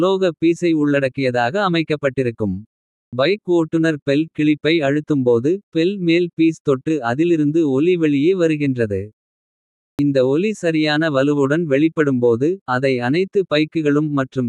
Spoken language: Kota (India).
உலோக. பீசை உள்ளடக்கியதாக அமைக்கப்பட்டிருக்கும். பைக் ஓட்டுனர் பெல் கிளிப்பை அழுத்தும்போது. பெல் மேல் பீஸ் தொட்டு அதிலிருந்து ஒலி வெளியே வருகின்றது. இந்த ஒலி சரியான வலுவுடன் வெளிப்படும்போது. அதை அனைத்து பைக்குகளும் மற்றும்